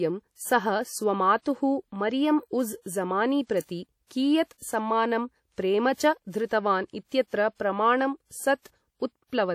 सः स्वमातुः मरियम् उज़् ज़मानी प्रति कियत् सम्मानं प्रेम च धृतवान् इत्यत्र प्रमाणं सत् उत्प्लवते।